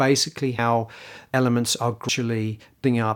basically how elements are gradually building up